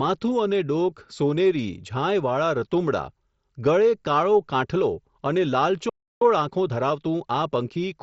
માથું અને ડોક સોનેરી ઝાંયવાળા રતુંબડા, ગળે કાળો કાંઠલો અને લાલચોળ આંખો ધરાવતું આ પંખી